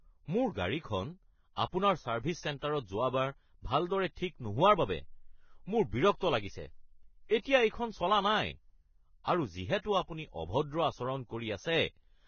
মোৰ গাড়ীখন আপোনাৰ ছাৰ্ভিছ চেণ্টাৰত যোৱাবাৰ ভালদৰে ঠিক নোহোৱাৰ বাবে মোৰ বিৰক্ত লাগিছে। এইখন এতিয়া চলা নাই আৰু যিহেতু আপুনি অভদ্ৰ আচৰণ কৰি আছে,